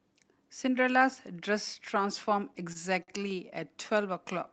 Cinderella's dress transform exactly at twelve o' clock